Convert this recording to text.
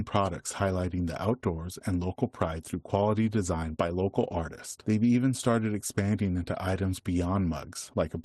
products highlighting the outdoors and local pride through quality design by local artists. They've even started expanding into items beyond mugs, like